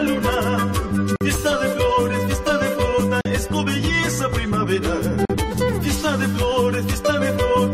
luna Fiesta de flores, fiesta de fruta, es tu belleza primavera Fiesta de flores, fiesta de fruta,